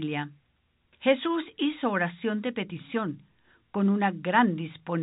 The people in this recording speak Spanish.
Jesús hizo oración de petición con una gran